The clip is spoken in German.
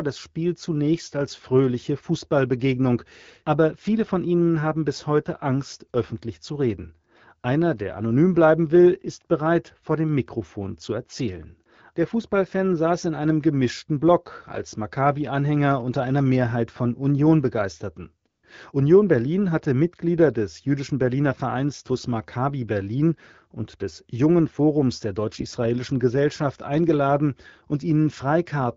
das Spiel zunächst als fröhliche Fußballbegegnung, aber viele von ihnen haben bis heute Angst, öffentlich zu reden. Einer, der anonym bleiben will, ist bereit, vor dem Mikrofon zu erzählen. Der Fußballfan saß in einem gemischten Block als Maccabi-Anhänger unter einer Mehrheit von Union-Begeisterten. Union Berlin hatte Mitglieder des jüdischen Berliner Vereins TUS Maccabi Berlin und des Jungen Forums der Deutsch-Israelischen Gesellschaft eingeladen und ihnen Freikarten